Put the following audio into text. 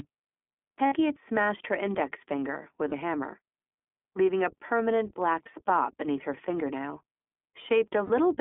Peggy had smashed her index finger with a hammer, leaving a permanent black spot beneath her fingernail, shaped a little